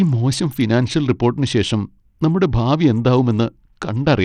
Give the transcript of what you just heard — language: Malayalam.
മോശം ഫിനാൻഷ്യൽ റിപ്പോട്ടിന് ശേഷം നമ്മുടെ ഭാവി എന്താവുമെന്ന് കണ്ടറിയണം.